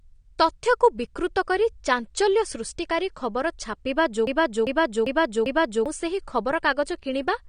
ତଥ୍ୟକୁ ବିକୃତ କରି ଚାଞ୍ଚଲ୍ୟ ସୃଷ୍ଟିକାରୀ ଖବର ଛାପିବା ଯୋଗୁଁ ମୁଁ ସେହି ଖବରକାଗଜ କିଣିବା